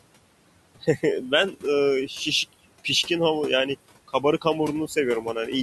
Ben e, şişik pişkin hamur yani kabarık hamurunu seviyorum ona. Hani